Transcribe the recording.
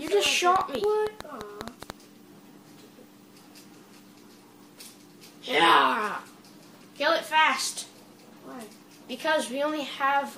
you sorry. just shot me. What? Oh. Yeah. Kill it fast. Why? Because we only have